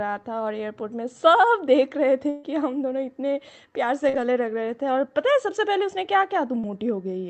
रहा था और एयरपोर्ट में सब देख रहे थे कि हम दोनों इतने प्यार से गले रख रहे थे और पता है सबसे पहले उसने क्या क्या तू मोटी हो गई